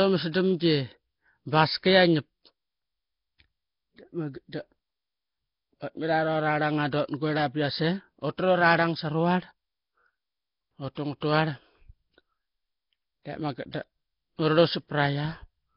rumasdamgi baqasaka iyep dep mangat dotmitra rora rang uttiarang saruar utungat tuar de mangat da utru urusap praiqi